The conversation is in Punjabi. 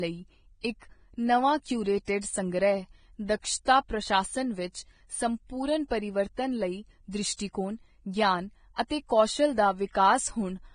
ਲਈ ਇੱਕ ਨਵਾਂ ਕਿਉਰੇਟਿਡ ਸੰਗ੍ਰਹਿ ਦਕਸ਼ਤਾ ਪ੍ਰਸ਼ਾਸਨ ਵਿੱਚ ਸੰਪੂਰਨ ਪਰਿਵਰਤਨ ਲਈ ਦ੍ਰਿਸ਼ਟੀਕੋਣ, ਗਿਆਨ ਅਤੇ ਕੌਸ਼ਲ ਦਾ ਵਿਕਾਸ ਹੁਣ